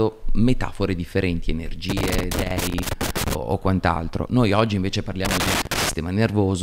metafore differenti, energie, dei o, o quant'altro. Noi oggi invece parliamo di sistema nervoso,